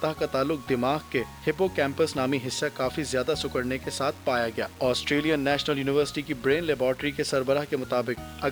سطح کا تعلق دماغ کے ہپو کیمپس نامی حصہ کافی زیادہ سکڑنے کے ساتھ پایا گیا آسٹریلین نیشنل یونیورسٹی کی برین لیبارٹری کے سربراہ کے مطابق